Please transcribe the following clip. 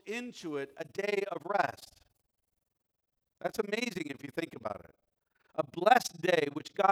into it a day of rest. That's amazing if you think about it. A blessed day which God